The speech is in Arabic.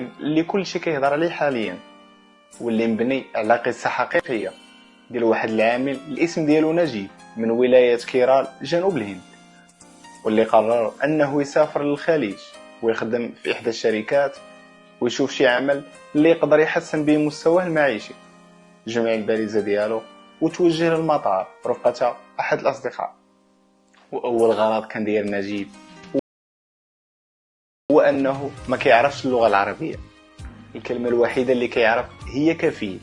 اللي كل شيء كيهضر عليه حاليا واللي مبني على قصة حقيقية ديال واحد العامل الاسم ديالو نجيب من ولاية كيرال جنوب الهند واللي قرر أنه يسافر للخليج ويخدم في إحدى الشركات ويشوف شي عمل اللي يقدر يحسن به مستواه المعيشي جمع الباليزة ديالو وتوجه للمطار رفقته احد الاصدقاء واول غلط كان داير نجيب هو انه ما كيعرفش اللغه العربيه الكلمه الوحيده اللي كيعرف هي كفيل